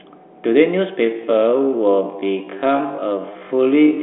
today newspaper will become a fully